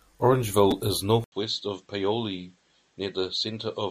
Orangeville is northwest of Paoli, near the center of